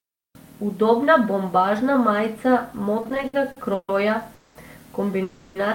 Udobna bombažna majica modnega kroja, kombinacijo